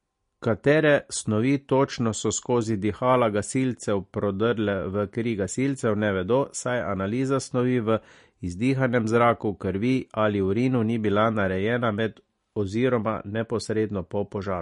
Katere snovi točno so skozi dihala gasilcev prodrle v kri gasilcev, ne vedo, saj analiza snovi v izdihanem zraku, krvi ali urinu ni bila narejena med oziroma neposredno po požaru.